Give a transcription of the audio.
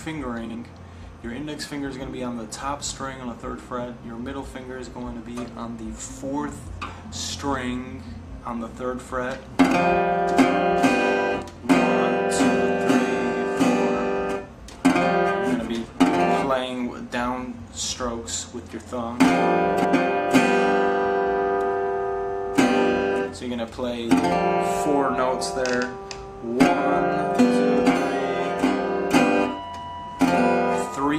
fingering your index finger is going to be on the top string on the third fret. Your middle finger is going to be on the fourth string on the third fret. two, three, four. You're going to be playing down strokes with your thumb. So you're going to play four notes there. One,